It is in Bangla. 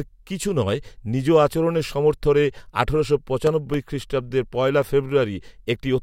কিছু নয়, নিজ আচরণের সমর্থনে আঠারোশো পঁচানব্বই খ্রিষ্টাব্দের পয়লা ফেব্রুয়ারী একটি